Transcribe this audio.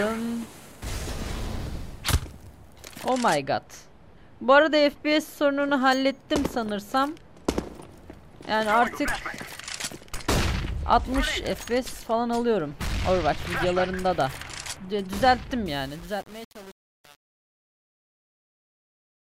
Oh my god. Bu arada FPS sorununu hallettim sanırsam. Yani artık 60 FPS falan alıyorum. Overwatch videolarında da. D düzelttim yani. Düzeltmeye çalıştım daha doğrusu. Evet.